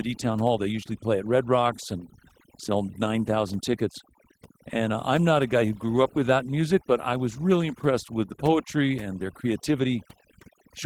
at E Town Hall. They usually play at Red Rocks and sell 9,000 tickets. And uh, I'm not a guy who grew up with that music, but I was really impressed with the poetry and their creativity.